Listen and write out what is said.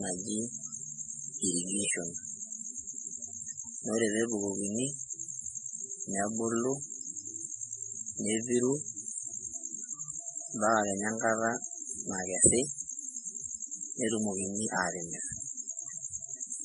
naji irrigation nore pebukokini nebulu nepiru mpaka kenya enkata nakesi netumokini atimirr